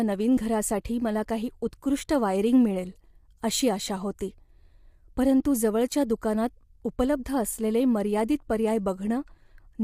नवीन घरासाठी मला काही उत्कृष्ट वायरिंग मिळेल अशी आशा होती, परंतु जवळच्या दुकानात उपलब्ध असलेले मर्यादित पर्याय बघणं